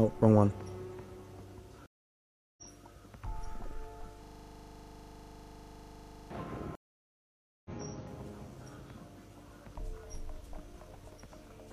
No, wrong one.